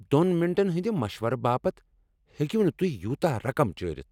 دۄن منٹن ہندِ مشورٕ باپت ہیکو نہٕ تُہۍ یوتاہ رقم چٲرِتھ۔